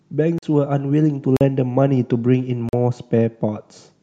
banks were unwilling to lend them money to bring in more spare parts